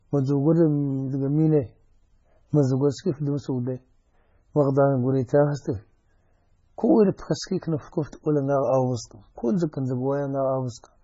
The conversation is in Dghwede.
majuwa gur daga mine ma za gur skifta dv ach uwde ma ghdan guri te haste kuwir pka ski kna kuft ouje ngagh auva ska ku njakka njag waya ngagh auvaska